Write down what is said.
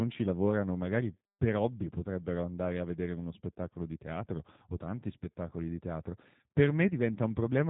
ci lavorano, magari per hobby potrebbero andare a vedere uno spettacolo di teatro o tanti spettacoli di teatro, per me diventa un problema